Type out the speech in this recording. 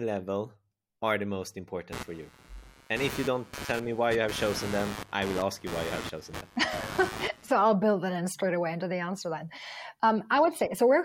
level are the most important for you? And if you don't tell me why you have chosen them, I will ask you why you have chosen them. so I'll build that in straight away into the answer then. Um, I would say so. We're